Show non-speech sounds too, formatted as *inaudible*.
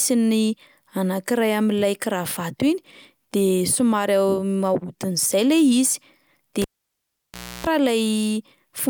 sisin'ny anankiray amin'ilay kravato iny de somary *hesitation* ahodina izay ilay izy, de tsara ilay